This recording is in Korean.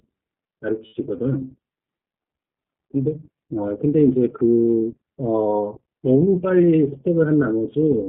가르치시거든. 근데, 아, 근데 이제 그, 어, 너무 빨리 습득을 한 나머지